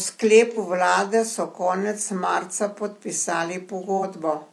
sklepu vlade so konec marca podpisali pogodbo.